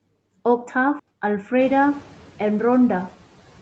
Octave Alfreda and Ronda